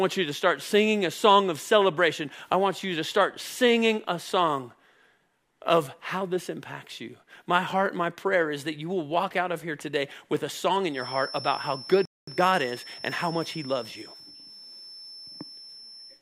want you to start singing a song of celebration. I want you to start singing a song of how this impacts you. My heart, my prayer is that you will walk out of here today with a song in your heart about how good God is and how much He loves you.